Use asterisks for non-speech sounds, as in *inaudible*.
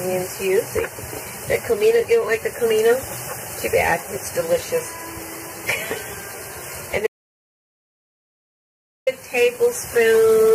Indians use. the comino, you don't like the comino? Too bad. It's delicious. *laughs* and good tablespoon.